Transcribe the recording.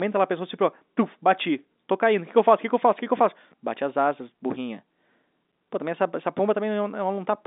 ela pensou assim, tipo, bati, tô caindo, o que, que eu faço, o que, que eu faço, o que, que eu faço? Bate as asas, burrinha. Pô, também essa, essa pomba também não, ela não tá